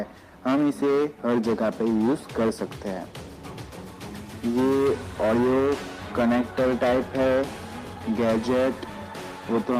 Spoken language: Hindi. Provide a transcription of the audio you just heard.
हम इसे हर जगह पे यूज़ कर सकते हैं ये ऑडियो कनेक्टर टाइप है गैजेट वो तो